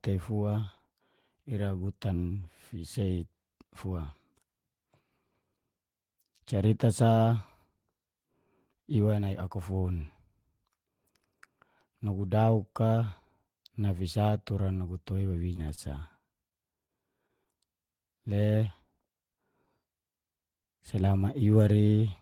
tei fua ira gutan fi sei fua. Carita sa i nai aku fun, nugu dauk a nafisa tura nugu toi wawina sa le selama iwa ri